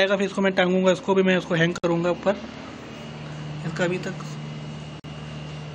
जाएगा फिर इसको मैं टांगूंगा इसको भी मैं उसको हैंग करूँगा ऊपर इसका अभी तक